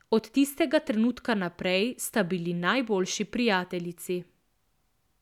Od tistega trenutka naprej sta bili najboljši prijateljici.